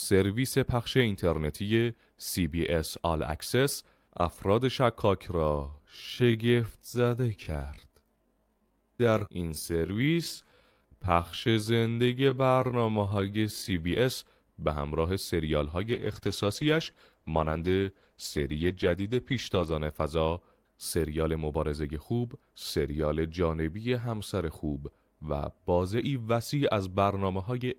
سرویس پخش اینترنتی CBS All Access افراد شکاک را شگفت زده کرد. در این سرویس پخش زندگی برنامه های CBS به همراه سریال های اختصاصیش مانند سری جدید پیشتازان فضا، سریال مبارزه خوب، سریال جانبی همسر خوب، و بازعی وسیع از برنامه های